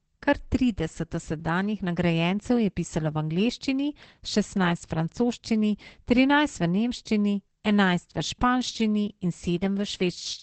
Kar trideset dosedanjih nagrajencev je pisalo v angleščini, šestnajst v francoščini, trinajst v nemščini, enajst v španščini in sedem v švedščini.